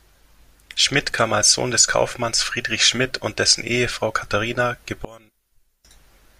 Schmidt kam als Sohn des Kaufmanns Friedrich Schmidt und dessen Ehefrau Katharina, geb.